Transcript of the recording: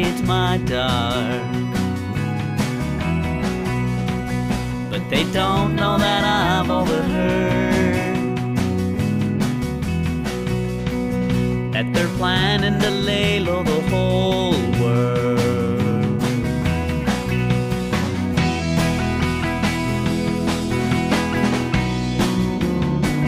my dark. But they don't know that I've overheard that they're planning to lay low the whole.